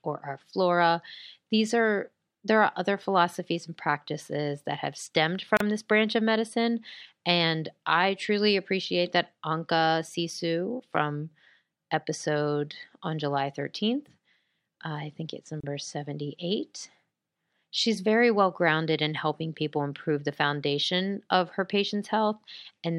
or our flora. These are there are other philosophies and practices that have stemmed from this branch of medicine. And I truly appreciate that Anka Sisu from episode on July 13th, uh, I think it's number 78. She's very well grounded in helping people improve the foundation of her patient's health. And